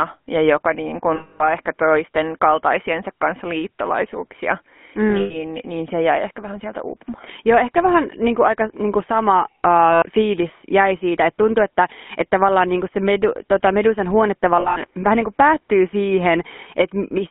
ja joka niin kuin ehkä toisten kaltaisiensa kanssa liittolaisuuksia, mm. niin, niin se jäi ehkä vähän sieltä uupumaan. Joo, ehkä vähän niin kuin aika niin kuin sama äh, fiilis jäi siitä, että tuntui, että, että tavallaan niin kuin se medu, tota Medusan huone tavallaan vähän niin kuin päättyy siihen, että mistä